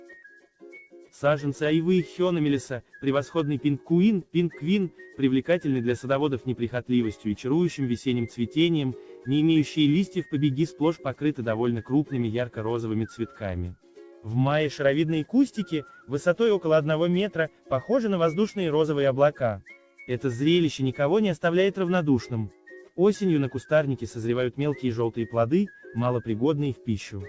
Саженцы айвы хёнамелиса, превосходный пинг-куин, пинг-квин, привлекательный для садоводов неприхотливостью и чарующим весенним цветением, не имеющие листьев побеги сплошь покрыты довольно крупными ярко-розовыми цветками. В мае шаровидные кустики, высотой около 1 метра, похожи на воздушные розовые облака. Это зрелище никого не оставляет равнодушным. Осенью на кустарнике созревают мелкие желтые плоды, малопригодные в пищу.